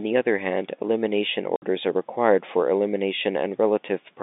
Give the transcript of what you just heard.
the other hand, elimination orders are required for elimination and relative